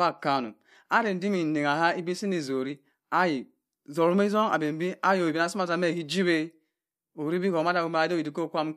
akkanum ara kam imi rarag iba sini atzuri ayi zum ke ezun abi ayi iba sa ma asa mẹ ken ajiwa owuri bi ko manda awura me ada oyok diko kwam nku